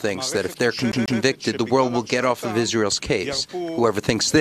thinks that if they're convicted, the world will get off of Israel's case. Whoever thinks